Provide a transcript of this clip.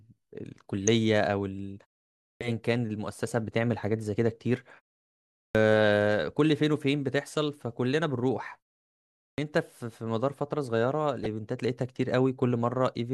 الكلية او ال ايا كان المؤسسة بتعمل حاجات زي كده كتير وكل فين وفين بتحصل فكلنا بنروح انت في في مدار فترة صغيرة الايفنتات لقيتها كتير قوي كل مرة